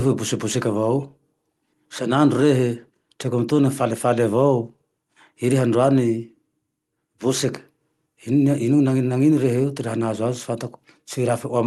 hoy nibosabosaka avao io, san'andro rehe treko etona falefale avao i rehe androany boseke, inona, nanino rehe eo ty raha nahazo azo tsy fantako, tsy irehefao